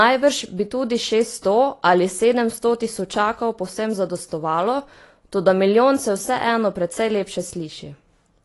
Najbrž bi tudi šeststo ali sedemsto tisočakov povsem zadostovalo, toda milijon se vseeno precej lepše sliši.